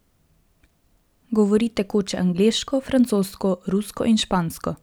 Govori tekoče angleško, francosko, rusko in špansko.